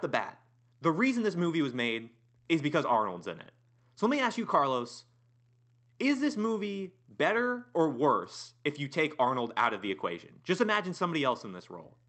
the bat the reason this movie was made is because Arnold's in it. So let me ask you, Carlos is this movie better or worse if you take Arnold out of the equation? Just imagine somebody else in this role.